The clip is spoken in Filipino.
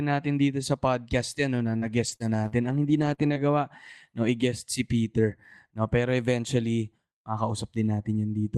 natin dito sa podcast yan, no, na nag-guest na natin. Ang hindi natin nagawa, no, i-guest si Peter. No, pero eventually, makakausap din natin yan dito.